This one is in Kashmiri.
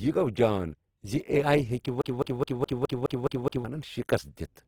گَو جان زِ اےآیی ہیٚکہِ انسانن شکست دتھ